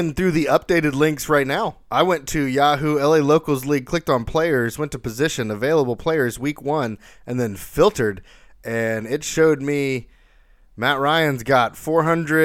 through the updated links right now. I went to Yahoo LA Locals League, clicked on players, went to position, available players, week one, and then filtered. And it showed me Matt Ryan's got